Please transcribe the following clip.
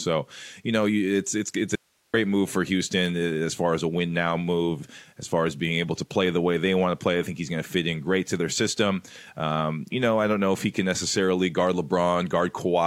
So you know you, it's it's it's great move for Houston uh, as far as a win now move, as far as being able to play the way they want to play. I think he's going to fit in great to their system. Um, you know, I don't know if he can necessarily guard LeBron, guard Kawhi